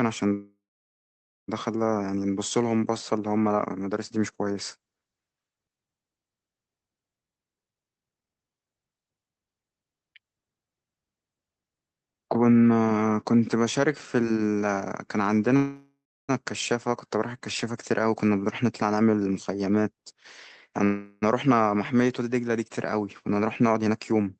عشان ده خلى يعني نبص لهم بصة اللي هم لا المدرسة دي مش كويسة كنا كنت بشارك في ال... كان عندنا الكشافة كنت بروح الكشافة كتير قوي كنا بنروح نطلع نعمل مخيمات يعني رحنا محمية وادي دجلة دي كتير قوي كنا نروح نقعد هناك يوم